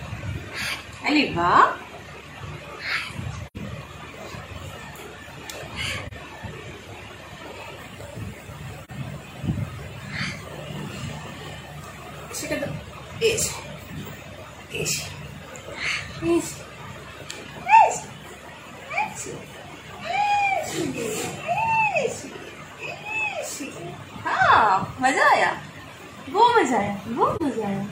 अरे वाह मजा आया वो मजा आया वो मजा आया